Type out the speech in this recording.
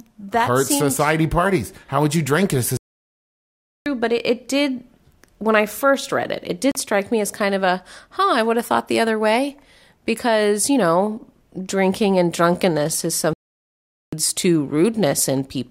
that hurts seemed, society parties. How would you drink at a society true, but it, it, did. When I first read it, it did strike me as kind of a, huh, I would have thought the other way, because you know, drinking and drunkenness is something leads to rudeness in people